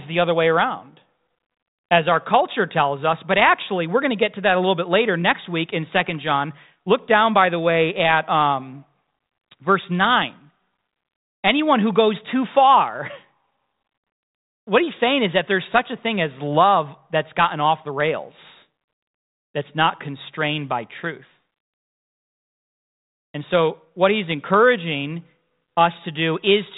the other way around as our culture tells us, but actually, we're going to get to that a little bit later next week in Second John. Look down, by the way, at um, verse 9. Anyone who goes too far, what he's saying is that there's such a thing as love that's gotten off the rails, that's not constrained by truth. And so, what he's encouraging us to do is